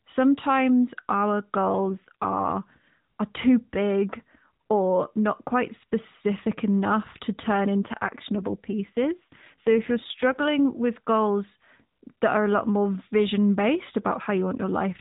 Sometimes our goals are are too big or not quite specific enough to turn into actionable pieces. So if you're struggling with goals that are a lot more vision based about how you want your life